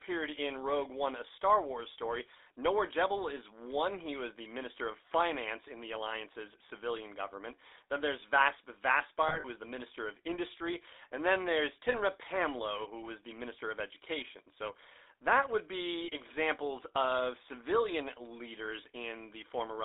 appeared in Rogue One, a Star Wars story. Nower Jebel is one. He was the Minister of Finance in the Alliance's civilian government. Then there's Vasp Vaspar, who was the Minister of Industry. And then there's Tynnra Pamlo, who was the Minister of Education. So that would be examples of civilian leaders in the former